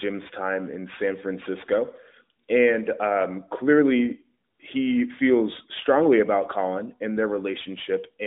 Jim's time in San Francisco, and um, clearly he feels strongly about Colin and their relationship,